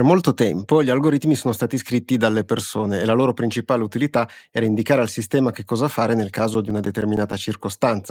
molto tempo gli algoritmi sono stati scritti dalle persone e la loro principale utilità era indicare al sistema che cosa fare nel caso di una determinata circostanza,